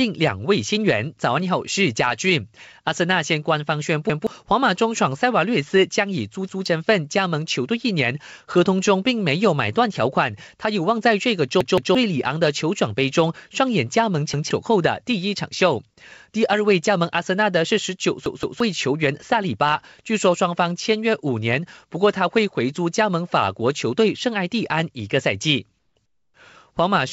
定两位新援。早安，你好，是嘉俊。阿森纳先官方宣布，皇马中闯塞瓦略斯将以租借身份加盟球队一年，合同中并没有买断条款。他有望在这个周末对里昂的球长杯中上演加盟枪手后的第一场秀。第二位加盟阿森纳的是十九岁后卫球员萨里巴，据说双方签约五年，不过他会回租加盟法国球队圣埃蒂安一个赛季。皇马